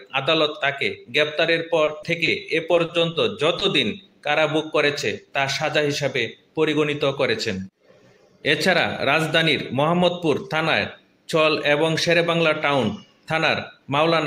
আদালত তাকে গ্রেপ্তারের পর থেকে এ পর্যন্ত যতদিন কারাভোগ করেছে তা সাজা হিসাবে পরিগণিত করেছেন এছাড়া রাজধানীর মোহাম্মদপুর থানায় চল এবং শেরেবাংলা টাউন থানার মাওলানা